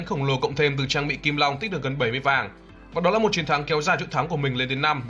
khổng lồ cộng thêm từ trang bị Kim Long tích được gần 70 vàng. Và đó là một chiến thắng kéo dài chuỗi thắng của mình lên đến 5